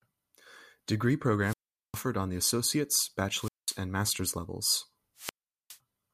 Degree programs offered on the associate's, bachelor's, and master's levels.